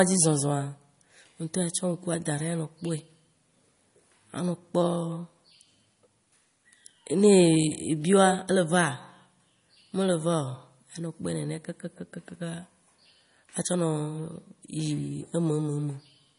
dzi zɔ̃zɔ̃a, wò ŋtɔ atsɔ ŋku adaɖi anɔ kpɔɛ, anɔ kpɔ enuyi ye biɔa ele va, me le va o, anɔ kpɔe nenea kakakaka atsɔ nɔ yi ememememe,